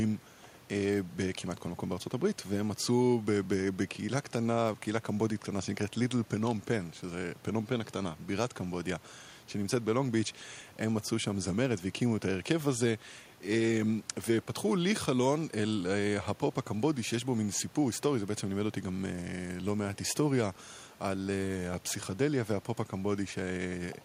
אה, בכמעט כל מקום בארצות הברית, והם מצאו בקהילה קטנה, קהילה קמבודית קטנה שנקראת לידל פנום פן, שזה פנום פן הקטנה, בירת קמבודיה, שנמצאת בלונג ביץ', הם מצאו שם זמרת והקימו את ההרכב הזה, אה, ופתחו לי חלון אל אה, הפופ הקמבודי שיש בו מין סיפור היסטורי, זה בעצם לימד אותי גם לא מעט היסטוריה, על הפסיכדליה והפופ הקמבודי